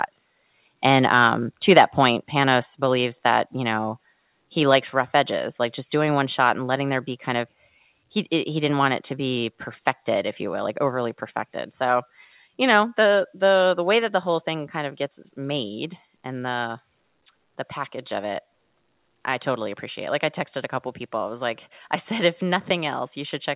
And um, to that point, Panos believes that, you know, he likes rough edges, like just doing one shot and letting there be kind of, he, he didn't want it to be perfected, if you will, like overly perfected. So, you know, the, the, the way that the whole thing kind of gets made and the, the package of it I totally appreciate. Like I texted a couple people. I was like, I said, if nothing else, you should check